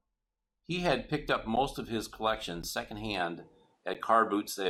He had picked up most of his collection second-hand, at car boot